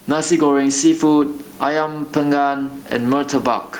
Nasi Goreng seafood ayam panggang and murtabak